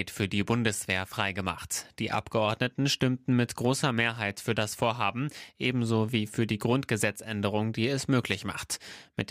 für die Bundeswehr freigemacht. Die Abgeordneten stimmten mit großer Mehrheit für das Vorhaben, ebenso wie für die Grundgesetzänderung, die es möglich macht. Mit